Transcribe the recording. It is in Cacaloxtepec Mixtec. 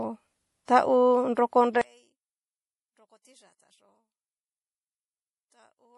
ta hu nroko nrei, nroko tiyatá yó, ta hu